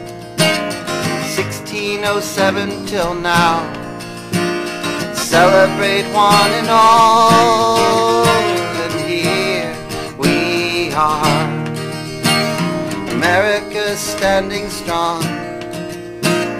1607 till now, celebrate one and all, and here we are. America's standing strong,